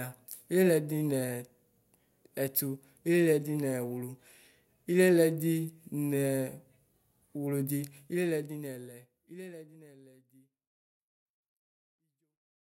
ilɩɛlɛdɩ nɛ ɛtu, ilɩɛlɛdɩ nɛwlu, ilɩlɛdi nɛwludɩ, ilɩɛlɛdɩ nɛlɛ, ilɩɛlɛdɩ ñɛlɛdɩ, idzo